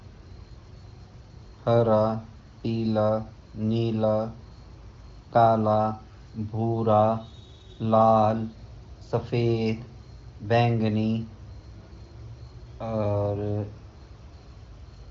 रंगो नाम जन ची, लाल, नीला, काला, पीला, हरा, बैंगनी, सफ़ेद, और ब्राउन,